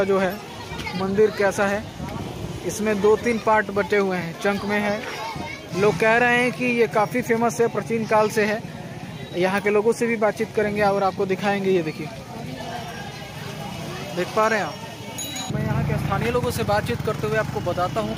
जो है मंदिर कैसा है इसमें दो तीन पार्ट बटे हुए हैं चंक में है लोग कह रहे हैं कि ये काफ़ी फेमस है प्राचीन काल से है यहाँ के लोगों से भी बातचीत करेंगे और आपको दिखाएंगे ये देखिए देख पा रहे हैं आप मैं यहाँ के स्थानीय लोगों से बातचीत करते हुए आपको बताता हूँ